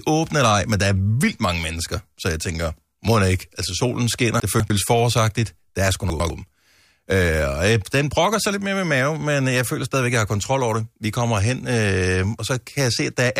åbne eller ej, men der er vildt mange mennesker. Så jeg tænker, må det ikke? Altså solen skinner, det føles forårsagtigt, der er sgu nok åben. Øh, og, øh, den brokker sig lidt mere med mave, men jeg føler stadigvæk, at jeg har kontrol over det. Vi kommer hen, øh, og så kan jeg se, at der